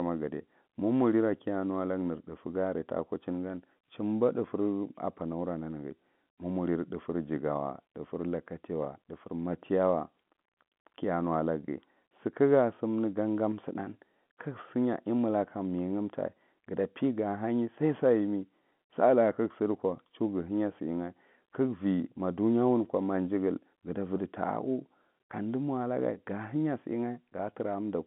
ma gadi moumora kiya nuulagu nar thufur a takochin gan, thumba thufur upanora neneghi moumore thufur jigawa, thufur lukataiwa, thu’fur matiyawa kiya nuwalaghi, sikaga sumne gaga suɗɗan, kaya siya imilaka megatai gata pega haye sai sa iyemi, salaka kaga sidi ko chua ngah henya si inga, kaga ciy ma duga whnm ko manjigul gata viɗi ta a u’ kamɗi mo alaga ga heya siinga ga tra a daku.